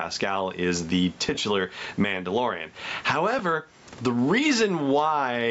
Pascal is the titular Mandalorian. However, the reason why